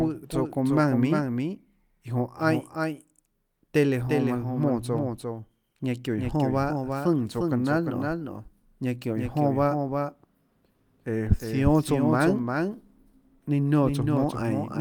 çounã çuùhã tsouã çounã maùnã minhà iã jonã aínhã tele jonã manã jmóã tsouã ñanã çióhå iã jonã pahâ zønè tsouã canal nionê ñanã çióhå iã jonã pahâ ee zióhâ tsouã maønhà ninâ niónã tsouã jmónâ aínå